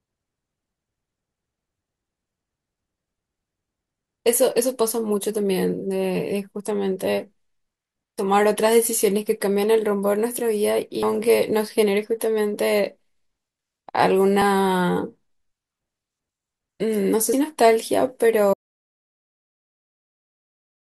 Eso, eso pasa mucho también, de, de justamente tomar otras decisiones que cambian el rumbo de nuestra vida y aunque nos genere justamente alguna, mm, no sé si nostalgia, pero